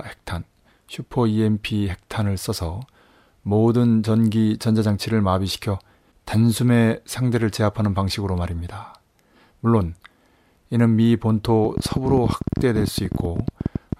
핵탄, 슈퍼 EMP 핵탄을 써서 모든 전기 전자장치를 마비시켜 단숨에 상대를 제압하는 방식으로 말입니다. 물론 이는 미 본토 서부로 확대될 수 있고